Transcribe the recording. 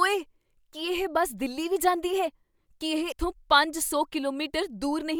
ਓਏ! ਕੀ ਇਹ ਬੱਸ ਦਿੱਲੀ ਵੀ ਜਾਂਦੀ ਹੈ? ਕੀ ਇਹ ਇੱਥੋਂ ਪੰਜ ਸੌ ਕਿਲੋਮੀਟਰ ਦੂਰ ਨਹੀਂ